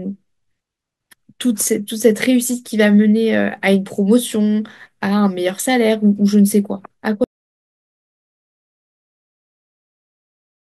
toute cette, toute cette réussite qui va mener euh, à une promotion, à un meilleur salaire ou, ou je ne sais quoi. À quoi